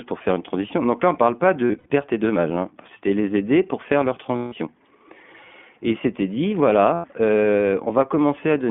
pour faire une transition. Donc là, on ne parle pas de perte et dommage. Hein. C'était les aider pour faire leur transition. Et il s'était dit, voilà, euh, on va commencer à donner